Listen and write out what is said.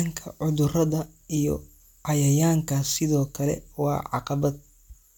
cudurrada iyo cayayaanka sidoo kale waa caqabad.